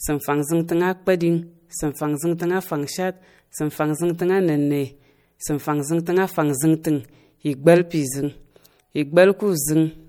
səm fangzəngtəng akpa̱ɗing, səm fangzəngtəng afangshat, səm fangzəngtəng annəna̱, səm fangzəngtəng afangzəngtəng, ìgbá̱l, ìgbá̱l ka̱ uzəng,